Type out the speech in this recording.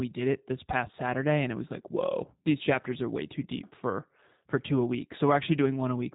we did it this past Saturday and it was like, "Whoa, these chapters are way too deep for for two a week." So we're actually doing one a week,